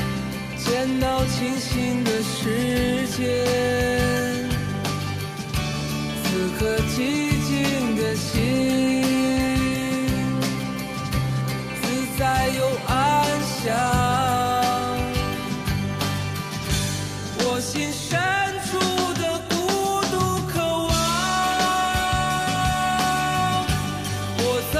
见到清醒的世界。此刻寂静的心，自在又安详。我心深。